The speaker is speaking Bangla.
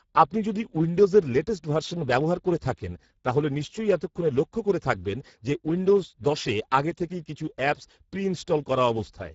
আপনি যদি উইন্ডোজের লেটেস্ট ভার্সন ব্যবহার করে থাকেন তাহলে নিশ্চয় এতক্ষণে লক্ষ করে থাকবেন যে উইন্ডোজ দশে আগে থেকেই কিছু অ্যাপস প্রি ইন্সটল করা অবস্থায়